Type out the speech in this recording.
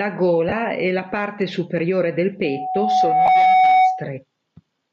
La gola e la parte superiore del petto sono biancastre.